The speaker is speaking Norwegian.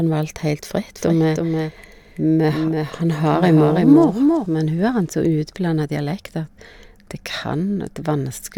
han valgt heilt fritt, og vi vi har han har ei mormor, men hun har en så utblanda dialekt at det kan nå de vanskelig